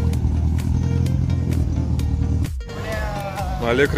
Олег